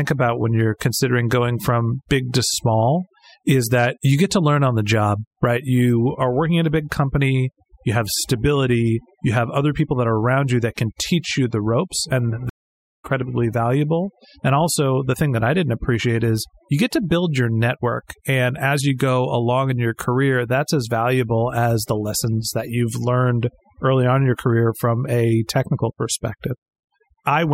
about when you're considering going from big to small is that you get to learn on the job, right? You are working at a big company, you have stability, you have other people that are around you that can teach you the ropes, and incredibly valuable. And also, the thing that I didn't appreciate is you get to build your network. And as you go along in your career, that's as valuable as the lessons that you've learned early on in your career from a technical perspective. I